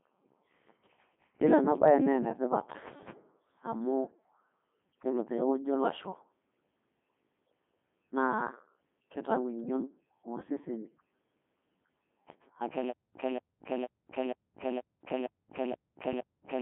yiolo enabaye naa enetipat amu yiolo pewojo ilasho naa kitau eng'ion oseseni akelelek